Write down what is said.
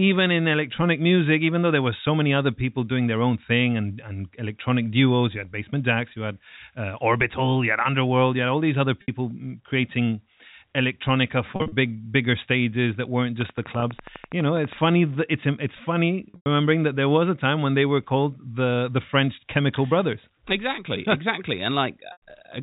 even in electronic music, even though there were so many other people doing their own thing and, and electronic duos, you had Basement Jaxx, you had uh, Orbital, you had Underworld, you had all these other people mm, creating electronica for big bigger stages that weren't just the clubs. You know, it's funny. it's it's funny remembering that there was a time when they were called the the French Chemical Brothers. Exactly, exactly. and like